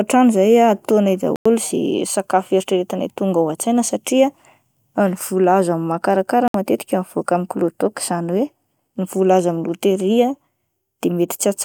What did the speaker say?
an-trano izay ah, ataonay daholo izay sakafo eritreretinay rehetra tonga ao an-tsaina satria ny vola azo avy amin'ny makarakara matetika mivoaka amin'ny kilôdôka izany hoe ny vola azo amin'ny loteria de mety tsy